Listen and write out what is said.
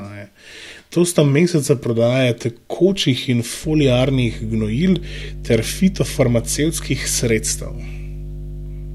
To sta meseca prodaje tekočih in foliarnih gnojil ter fitofarmacevtskih sredstev.